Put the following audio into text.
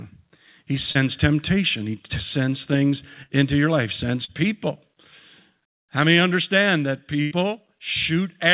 He sends temptation. He t- sends things into your life, sends people. How many understand that people shoot